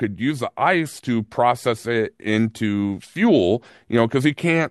could use the ice to process it into fuel, you know, because you can't